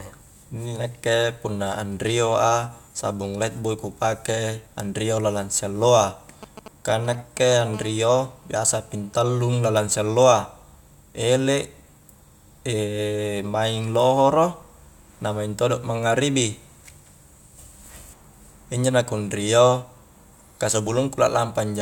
Inni nakke punna anrio a sabung lefboy ku pake anrio lalang si alloa ka nakke anrio biasa pin tallung lalang si alloa, elek, maing lohoro, na maing todo' mangngaribi injo na ku anrio ka sebelumku la lampa